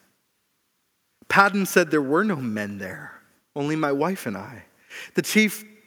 Patton said there were no men there, only my wife and I. The chief